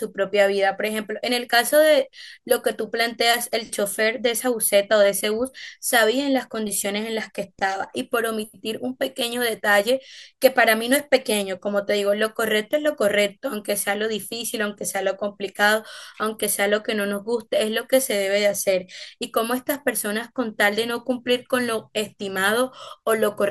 su propia vida. Por ejemplo, en el caso de lo que tú planteas, el chofer de esa buseta o de ese bus sabía en las condiciones en las que estaba y por omitir un pequeño detalle que para mí no es pequeño, como te digo, lo correcto es lo correcto, aunque sea lo difícil, aunque sea lo complicado, aunque sea lo que no nos guste, es lo que se debe de hacer. Y como estas personas con tal de no cumplir con lo estimado, o lo